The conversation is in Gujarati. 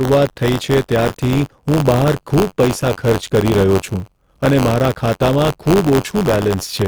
શરૂઆત થઈ છે ત્યારથી હું બહાર ખૂબ પૈસા ખર્ચ કરી રહ્યો છું અને મારા ખાતામાં ખૂબ ઓછું બેલેન્સ છે.